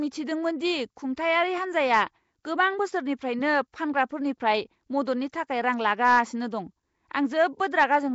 मिथिदोंमोन दि खुंथायारि हान्जाया गोबां बोसोरनिफ्रायनो फानग्राफोरनिफ्राय मददनि थाखाय रां लागासिनो दं, आं जोबोद रागा